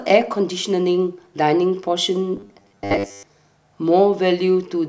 air conditioning dining portion adds more value to